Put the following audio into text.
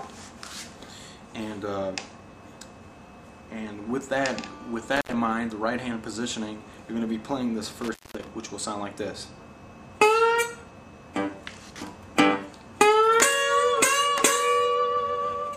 and uh, and with that, with that in mind, the right hand positioning, you're going to be playing this first which will sound like this.